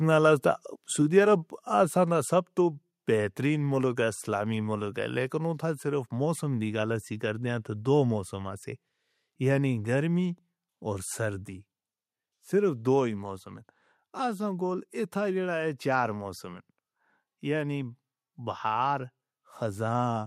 سعودی عرب۔ آسا نہ سب تو بہترین اسلامی لکھنا تھا صرف موسم بیگالا سے کر دِیا تو دو موسم ایسے۔ یعنی گرمی اور سردی صرف دو ہی موسم ہے چار موسم ہے یعنی باہر کھاجا۔